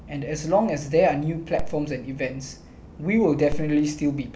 and as long as there are new platforms and events we will definitely still be